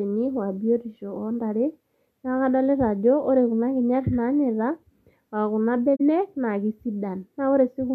aa biotisho oontare neeku kadolita ajo ore kuna kinyat naanyaita aa kuna benek naa kesidan naa ore sii